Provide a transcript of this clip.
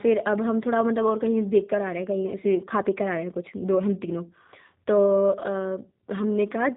फिर अब हम थोड़ा मतलब और कहीं देख कर आ रहे हैं कहीं ऐसे खा पी कर आ रहे हैं कुछ दो हम तीनों तो अ, हमने कहा